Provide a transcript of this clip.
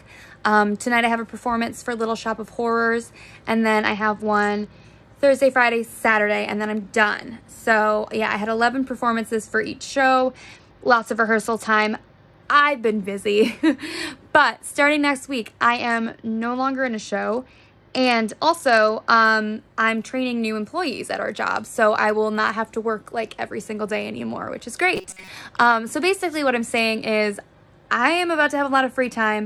back um, tonight I have a performance for Little Shop of Horrors, and then I have one Thursday, Friday, Saturday, and then I'm done. So yeah, I had 11 performances for each show, lots of rehearsal time. I've been busy, but starting next week, I am no longer in a show. And also, um, I'm training new employees at our job, so I will not have to work like every single day anymore, which is great. Um, so basically, what I'm saying is, I am about to have a lot of free time